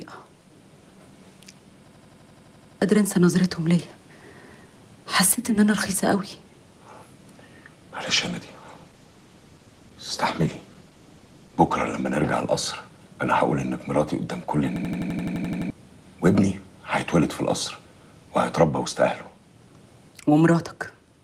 قادرة أنسى نظرتهم ليا حسيت إن أنا رخيصة قوي معلش يا نادية استحملي بكرة لما نرجع القصر أنا هقول إنك مراتي قدام كل الناس وابني هيتولد في القصر وهيتربى وسط أهله ومراتك